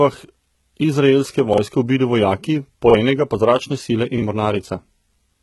izraelske vojske ubili vojaki, po enega pa zračne sile in mornarica.